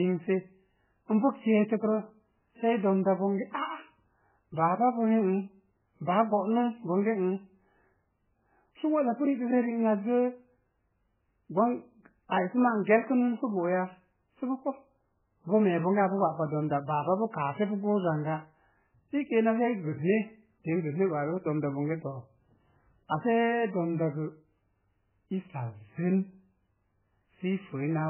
tingsee npu kéétəkrə sei domda bonge áá baba bongə báá go'num bongə sə waza pu ri'gəttə riazgə gwan a esu máám ge̱e̱ kunum sə bo'ya? Sə bonge ko’ bo me̱e̱ bonge apu gwa'pa domda, baba bo kaaseepu gou zanga. Sə keenam sei gətne de gətné gwa roo sei domda bonge to’ assee i sau zen, sə i fəəi náá